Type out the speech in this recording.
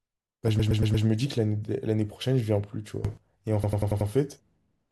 bah, je me dis que l'année l'année prochaine, je viens plus, tu vois. Et en fait,